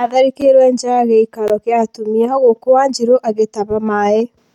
Atharĩkĩĩrwo nja ya gĩikaro kĩa atumia gũkũ Wanjiru atahaga maĩ